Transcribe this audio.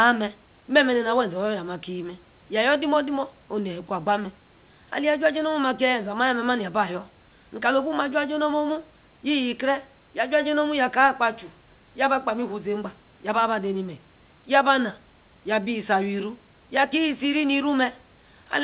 meh meme nemah. awee-eȝe. oyo-yon ama aki meh. yaa yor demomoh. oh neyeh. íkwa. agba. meh. alyí. aj́u-jie nomu. akia. aye-eȝe amah. yah meh neyí aba ayor ami-ka-li. biem aja jie. nomu yíe-krieh. aja-jie onomu. yaka. awa akpo. achu. yaa. ba akpo ameh abi. whoo. ze-gba. ya-ba. aba. de nímeryi yaba. anah. ya-bi. isi awi-ru. yakí. siri-yie-ru meh.